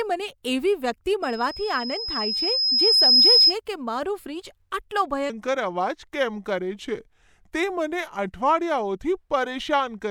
મને એવી વ્યક્તિ મળવાથી આનંદ થાય છે જે સમજે છે કે મારું ફ્રિજ આટલો ભયંકર અવાજ કેમ કરે છે, તે મને અઠવાડિયાઓથી પરેશાન